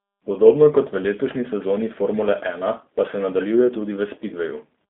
Podobno kot v letošnji sezoni formule ena, pa se nadaljuje tudi v spidveju.